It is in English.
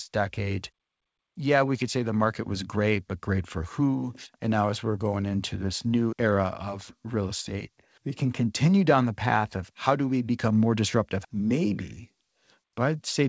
decade. Yeah, we could say the market was great, but great for who? And now, as we're going into this new era of real estate, we can continue down the path of how do we become more disruptive? Maybe, but I'd say